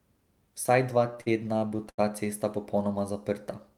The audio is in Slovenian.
Vsaj dva tedna bo ta cesta popolnoma zaprta.